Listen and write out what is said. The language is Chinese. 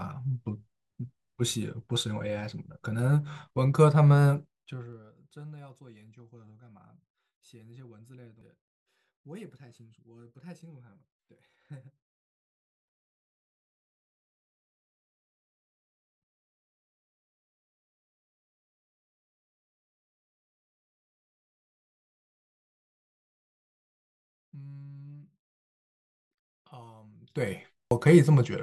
啥，不不写不使用 AI 什么的，可能文科他们就是真的要做研究或者说干嘛写那些文字类的东西，我也不太清楚，我不太清楚他们。对，嗯，嗯，对，我可以这么觉得，